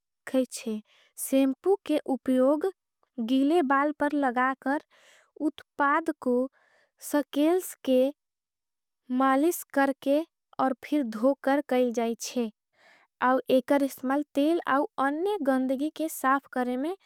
होगईच्छे सेंपु के उपयोग। गीले बाल पर लगाकर उत्पाद को सकेल्स के मालिस। करके और फिर धोकर काईल जाईच्छे आव एक रिस्मल। तेल और अन्य गंदगी के साफ करे में